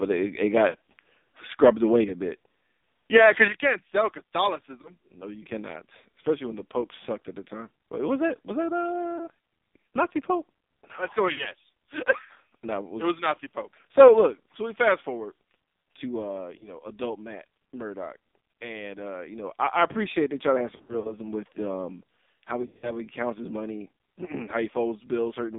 but it, it got scrubbed away a bit. Yeah, because you can't sell Catholicism. No, you cannot. Especially when the Pope sucked at the time. Wait, was that was that uh Nazi Pope? No. Let's go with yes. no, it was, it was Nazi Pope. So look, so we fast forward to uh, know, adult Matt Murdock. And uh, you know, I, I appreciate they try to have some realism with um how he how he counts his money how he folds Bill certain